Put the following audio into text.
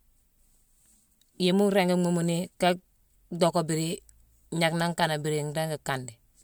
Yééma mu ringi mhuumu ni ka dhocka mbiri gnééck nangh kanane mbiri nringi kandi.